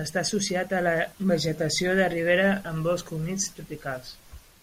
està associat a la vegetació de ribera en boscs humits tropicals.